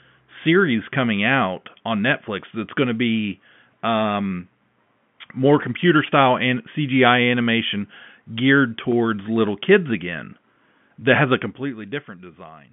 series coming out on Netflix that's going to be um, more computer style and CGI animation geared towards little kids again that has a completely different design.